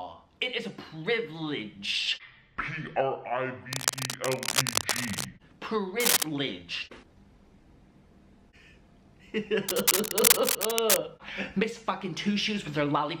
all, it is a privilege. P-R-I-V-E-L-E-G. Privilege Miss fucking Two Shoes with her lollipops